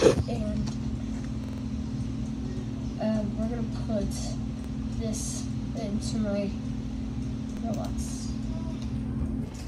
and uh, we're gonna put this into my Roblox.